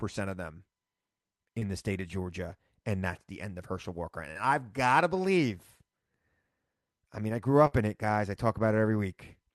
percent of them in the state of Georgia, and that's the end of Herschel Walker. And I've got to believe. I mean, I grew up in it, guys. I talk about it every week.